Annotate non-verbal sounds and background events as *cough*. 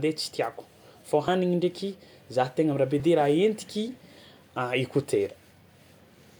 tsy tiàko, fô hanigny ndraiky za tegna mirabe de raha entiky *hesitation* écouteurs.